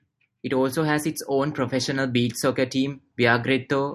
It also has its own professional beach soccer team Viareggio